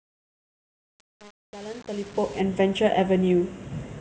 Grove Crescent Jalan Telipok and Venture Avenue